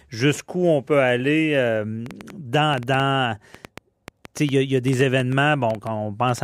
jusqu'où on peut aller dans, dans il y, a des événements, bon, quand on pense